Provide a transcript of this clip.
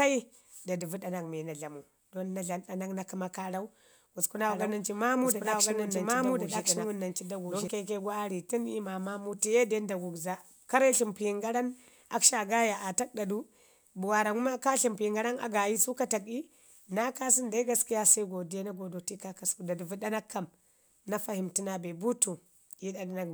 dadəvu ɗamak mi na dlamu don na dlamu ɗanak na kəma kaarau, gusku naa ƙoƙari naneu maamau da ɗakshi nancu da gugzhi ɗanak don keke aa riləni ma maamu tiye de da gugza karre tləmpiyin gara a gayi su kateki. Naa kaason dai gaskiya se godiya na godetu i səku, Dəvu ɗanak kam na payintu naa be buutu ii ɗanak